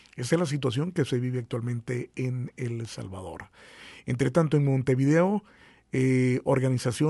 esa es la situación que se vive actualmente en El Salvador. Entre tanto, en Montevideo, eh, organizaciones